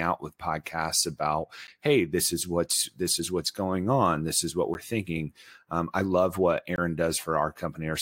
out with podcasts about, hey, this is what's this is what's going on, this is what we're thinking. Um, I love what Aaron does for our company, our